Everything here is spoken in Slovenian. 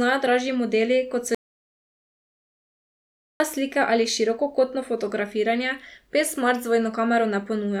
poznajo dražji modeli, kot so slike ali širokokotno fotografiranje, P Smart z dvojno kamero ne ponuja.